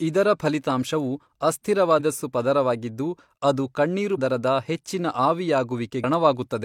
ಇದರ ಫಲಿತಾಂಶವು ಅಸ್ಥಿರವಾದ ಮೇದಸ್ಸು ಪದರವಾಗಿದ್ದು ಅದು ಕಣ್ಣೀರು ಪದರದ ಹೆಚ್ಚಿನ ಆವಿಯಾಗುವಿಕೆಗೆ ಕಾರಣವಾಗುತ್ತದೆ.